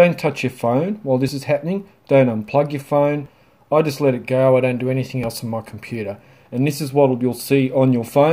Don't touch your phone while this is happening. Don't unplug your phone. I just let it go. I don't do anything else on my computer. And this is what you'll see on your phone